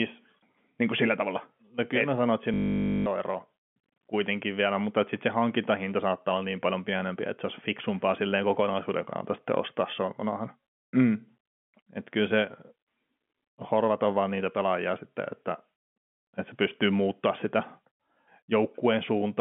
siis... Niin kuin sillä tavalla. No kyllä et. mä sanon, että siinä iso ero kuitenkin vielä, mutta sitten se hankintahinta saattaa olla niin paljon pienempi, että se olisi fiksumpaa silleen kokonaisuuden kannalta sitten ostaa solmonahan. Mm. Että kyllä se Horvat on vaan niitä pelaajia sitten, että, että se pystyy muuttaa sitä joukkueen suuntaa